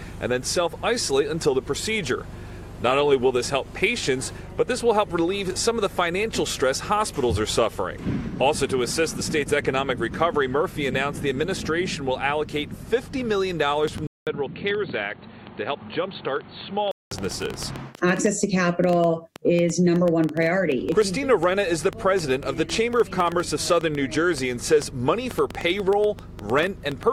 and then self isolate until the procedure. Not only will this help patients, but this will help relieve some of the financial stress hospitals are suffering. Also, to assist the state's economic recovery, Murphy announced the administration will allocate $50 million from the Federal CARES Act to help jumpstart small businesses. Access to capital, is number one priority. Christina Renna is the president of the Chamber of Commerce of Southern New Jersey and says money for payroll, rent, and